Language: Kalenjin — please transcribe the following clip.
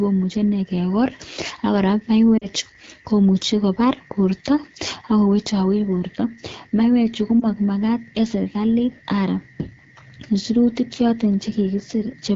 kimuche kegor ak kora maiywechu komuche kobar borto ago wechowech borto. Maiywechu komamagat en serkalit anan en sirutik choto che kigisir